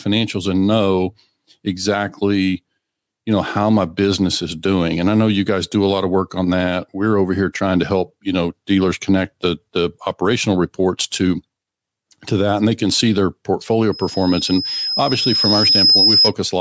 financials and know exactly you know how my business is doing and i know you guys do a lot of work on that we're over here trying to help you know dealers connect the the operational reports to to that and they can see their portfolio performance and obviously from our standpoint we focus a